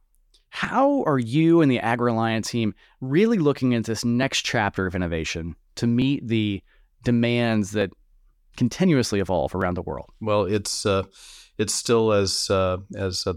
How are you and the AgReliant team really looking at this next chapter of innovation to meet the demands that continuously evolve around the world? Well, it's. Uh it's still as uh, as uh, the